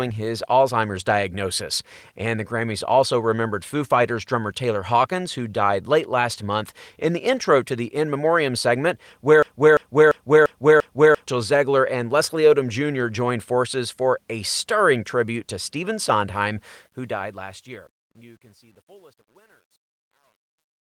his Alzheimer's diagnosis. And the Grammys also remembered Foo Fighters drummer Taylor Hawkins, who died late last month, in the intro to the In Memoriam segment, where Rachel Zegler, and Leslie Odom Jr. joined forces for a stirring tribute to Stephen Sondheim, who died last year. You can see the full list of winners, our best